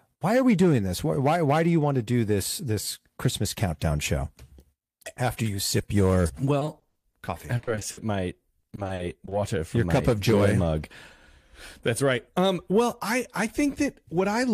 why are we doing this? Why, why, why do you want to do this, this Christmas countdown show after you sip your well coffee? After I sip my, my water from your my cup of joy mug. That's right. Um, well, I, I think that what I